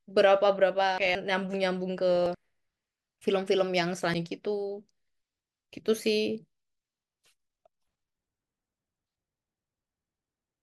Berapa-berapa nyambung-nyambung ke film-film yang selanjutnya gitu. Gitu sih.